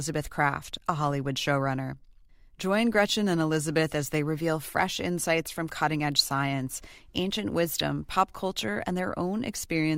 Elizabeth Craft, a Hollywood showrunner. Join Gretchen and Elizabeth as they reveal fresh insights from cutting edge science, ancient wisdom, pop culture, and their own experiences